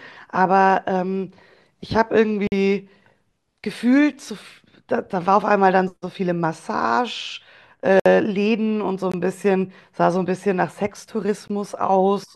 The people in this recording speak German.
aber ähm, ich habe irgendwie gefühlt, so, f- da, da war auf einmal dann so viele Massage, äh, Läden und so ein bisschen, sah so ein bisschen nach Sextourismus aus